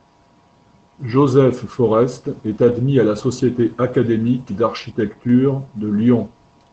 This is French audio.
Joseph Forest est admis à la société académique d'architecture de Lyon.